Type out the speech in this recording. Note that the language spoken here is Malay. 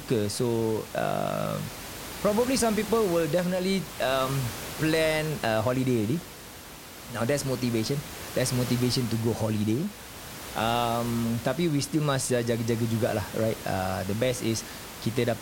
buka so uh, Probably some people will definitely um, plan a uh, holiday already. Now that's motivation. That's motivation to go holiday. Um, tapi we still must uh, jaga-jaga jugalah, right? Uh, the best is kita